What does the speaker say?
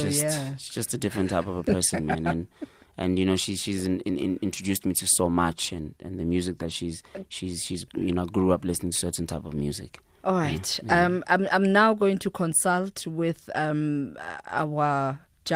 just, yeah. She's just a different type of a person, man, and and you know she she's in, in, in introduced me to so much and, and the music that she's she's she's you know grew up listening to certain type of music. All right. Yeah. Um, I'm, I'm now going to consult with um, our